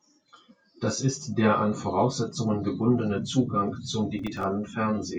Das ist der an Voraussetzungen gebundene Zugang zum digitalen Fernsehen.